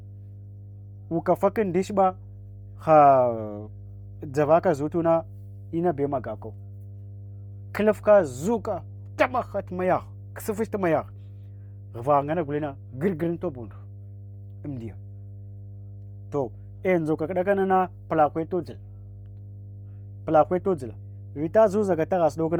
waka faka ndashiba ha’dzavaka zutuna inabew magakau kulufka zuka tamahhatu mayah kusufchetu mayagh ghuva nganna gulenna gurgura untobawunduha amdiya toh’ eh, ndzuka kudakana pulakwe wdzul pukkwe todzul fita zuzaka taghasudokna